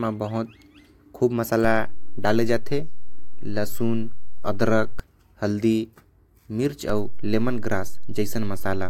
बहुते